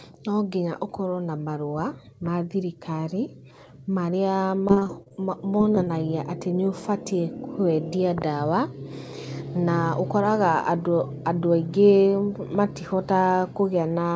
No nginya ũkorwo na marũa ma thirikari marĩa, monanagia atĩ nĩ ũbatie kwendia ndawa, na ũkoraga andũ andũ aingĩ matihotaga kũgĩa na